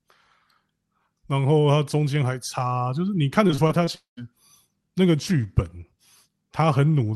然后它中间还差，就是你看得出来，它其实那个剧本，它很努